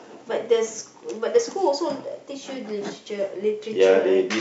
but the sch~ but the school also teach you Literature Literature right